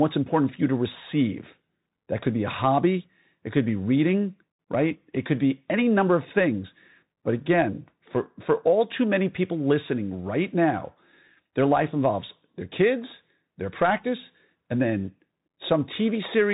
what's important for you to receive. That could be a hobby, it could be reading, right? It could be any number of things. But again, for, for all too many people listening right now, their life involves their kids, their practice, and then some TV series